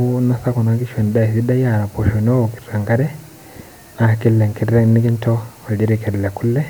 inasa kuna kishu endaa esidai neraposho newokito enkare naa kila enkiteng nikincho oldiriket le kule